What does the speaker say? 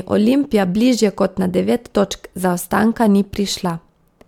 Olimpija bližje kot na devet točk zaostanka ni prišla.